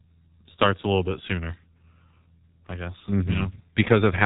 starts a little bit sooner? I guess mm-hmm. you know because of how